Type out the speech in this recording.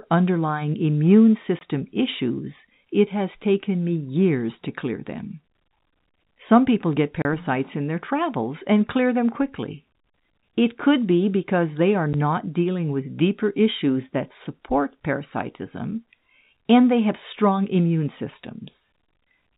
underlying immune system issues, it has taken me years to clear them. Some people get parasites in their travels and clear them quickly. It could be because they are not dealing with deeper issues that support parasitism, and they have strong immune systems.